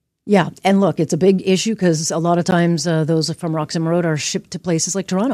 Yeah, and look, it's a big issue because a lot of times uh, those from Roxham Road are shipped to places like Toronto,